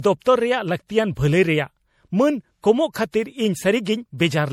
ᱫᱚᱯᱷᱛᱚᱨ ᱨᱮᱭᱟᱜ ᱞᱟᱹᱠᱛᱤᱭᱟᱱ ᱵᱷᱟᱹᱞᱟᱹᱭ ᱨᱮᱭᱟᱜ ᱢᱟᱹᱱ ᱠᱚᱢᱚᱜ ᱠᱷᱟᱹᱛᱤᱨ ᱤᱧ ᱥᱟᱹᱨᱤᱜᱤᱧ ᱵᱮᱡᱟᱨ